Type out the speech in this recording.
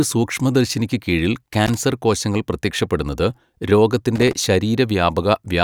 സൂക്ഷ്മദർശിനിക്ക് കീഴിൽ കാൻസർ കോശങ്ങൾ പ്രത്യക്ഷപ്പെടുന്നത് രോഗത്തിന്റെ ശരീരവ്യാപക